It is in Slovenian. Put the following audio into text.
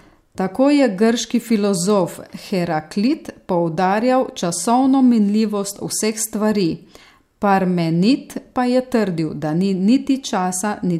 Tako je grški filozof Heraklit poudarjal časovno minljivost vseh stvari, Parmenid pa je trdil, da ni niti časa niti